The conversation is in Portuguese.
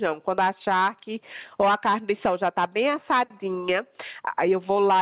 Quando achar que ou a carne de sol já está bem assadinha, aí eu vou lá